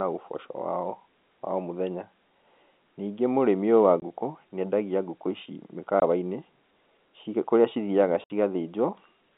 ũboco wa o mũthenya. Ningĩ mũrĩmi ũyũ wa ngũkũ nĩ endagia ngũkũ ici mĩkawa-inĩ, cirĩ kũrĩa cithiaga cigathĩnjwo